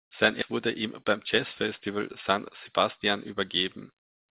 Sein wurde ihm beim Jazzfestival San Sebastian übergeben.